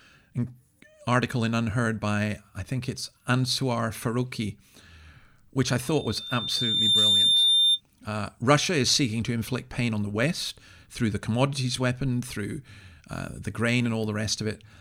article in UnHerd by, I think it's Ansuar Faruqi, which I thought was absolutely brilliant. Uh, Russia is seeking to inflict pain on the West through the commodities weapon, through uh, the grain, and all the rest of it.